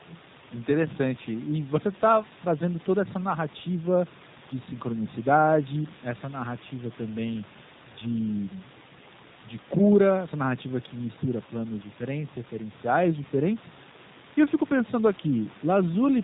Interessante. E você está trazendo toda essa narrativa de sincronicidade, essa narrativa também de, de cura, essa narrativa que mistura planos diferentes, referenciais diferentes. E eu fico pensando aqui, Lazuli